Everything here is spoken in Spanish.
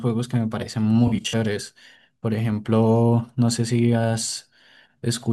juegos que me parecen muy chéveres. Por ejemplo, no sé si has